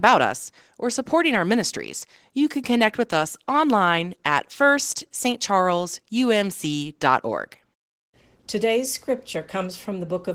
about us or supporting our ministries, you can connect with us online at firststcharlesumc.org. Today's scripture comes from the book